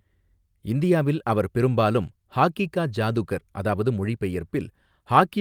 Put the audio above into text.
இந்தியாவில், அவர் பெரும்பாலும் 'ஹாக்கி கா ஜாதுகர்' அதாவது மொழிபெயர்ப்பில் 'ஹாக்கி